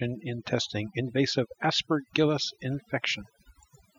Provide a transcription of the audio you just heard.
in treating invasive "Aspergillus" infection.